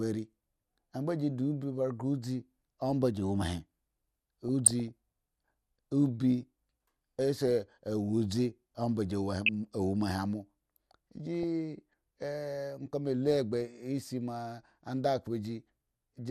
ba ari ambe ji da obi ba ghre udzi anba ji wo ma he, udzi ubi ase wo adze omba ji we ma he mo kame l egba isi mo andakbu ji